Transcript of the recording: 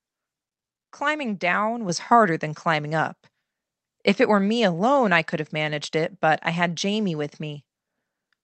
Climbing down was harder than climbing up. If it were me alone, I could have managed it, but I had Jamie with me.